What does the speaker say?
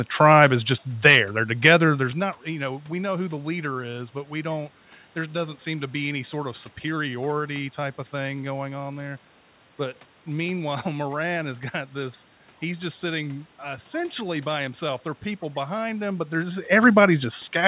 the tribe is just there they're together there's not you know we know who the leader is but we don't there doesn't seem to be any sort of superiority type of thing going on there but meanwhile moran has got this he's just sitting essentially by himself there are people behind him but there's everybody just